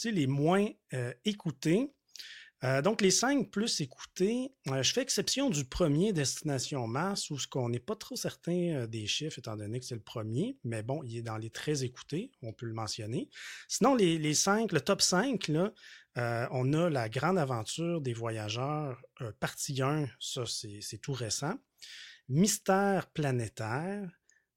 les moins euh, écoutés. Euh, donc, les cinq plus écoutés, je fais exception du premier Destination Mars, où ce qu'on n'est pas trop certain des chiffres, étant donné que c'est le premier, mais bon, il est dans les très écoutés, on peut le mentionner. Sinon, les, cinq, le top cinq, on a la grande aventure des voyageurs, partie 1, ça c'est tout récent. Mystère planétaire,